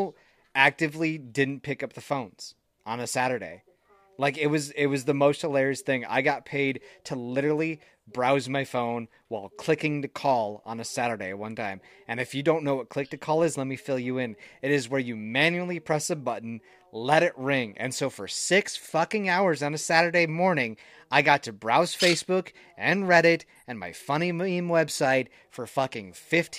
actively didn't pick up the phones on a Saturday. Like it was it was the most hilarious thing. I got paid to literally browse my phone while clicking to call on a Saturday one time. And if you don't know what click to call is, let me fill you in. It is where you manually press a button, let it ring. And so for 6 fucking hours on a Saturday morning, I got to browse Facebook and Reddit and my funny meme website for fucking